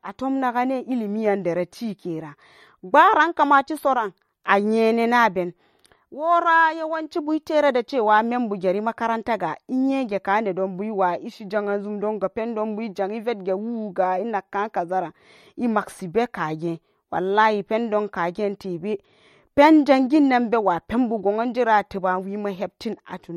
atom nagene ilimiyan deretikeyan gbaran kamatisoran ayenenaben wora yawanchibu tebede cewa membu geri makarantaga iyagaka nedonbu iwa ishi jangaren jum donga pendonbu wejan ivedge woga inag kazaran imagsi bekage, wallahi pendon kage tebe penjanginan bewa penbo gowangeran atoba